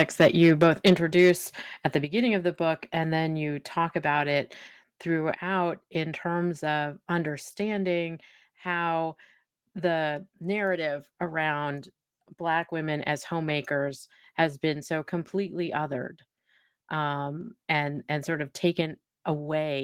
that you both introduce at the beginning of the book, and then you talk about it throughout in terms of understanding how the narrative around Black women as homemakers has been so completely othered um, and and sort of taken away